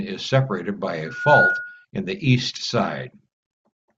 is separated by a fault in the east side.